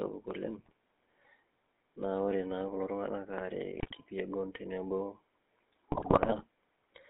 sapuk oleng' naa ore naa kulo tung'anak aare ee Kipyegon tenebo oo Moraa,